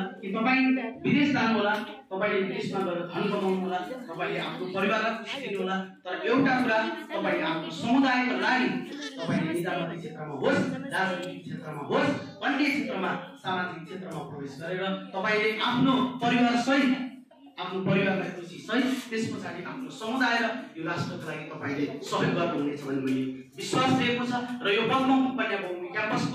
कि तपाईँ विदेश जानुहोला तपाईँले विदेशमा गएर धन कमाउनु होला तपाईँले आफ्नो परिवारलाई खुसी दिनुहोला तर एउटा कुरा तपाईँले आफ्नो समुदायको लागि तपाईँले निजामती क्षेत्रमा होस् राजनीतिक क्षेत्रमा होस् अन्य क्षेत्रमा सामाजिक क्षेत्रमा प्रवेश गरेर तपाईँले आफ्नो परिवारसहित आफ्नो परिवारलाई खुसी सहित त्यस पछाडि आफ्नो समुदाय र यो राष्ट्रको लागि तपाईँले सहयोग गर्नुहुनेछ भन्ने मैले विश्वास दिएको छ र यो पद्म कन्या भूमि क्याम्पसको